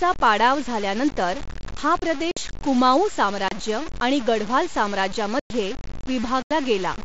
पाडाव झाल्यानंतर, हा प्रदेश कुमांऊ साम्राज्य आणि गढवाल साम्राज्यामध्ये विभागला गेला.